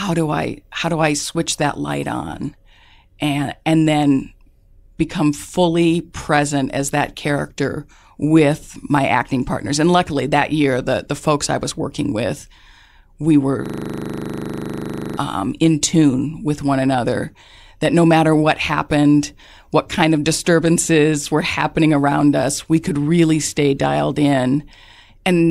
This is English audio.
how do I how do I switch that light on and and then become fully present as that character with my acting partners. And luckily that year the the folks I was working with, we were um, in tune with one another that no matter what happened, what kind of disturbances were happening around us, we could really stay dialed in and